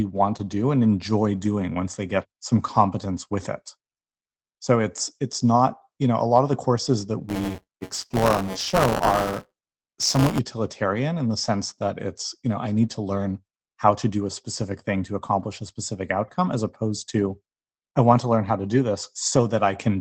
want to do and enjoy doing once they get some competence with it. So it's it's not, you know, a lot of the courses that we explore on this show are somewhat utilitarian in the sense that it's, you know, I need to learn how to do a specific thing to accomplish a specific outcome as opposed to I want to learn how to do this so that I can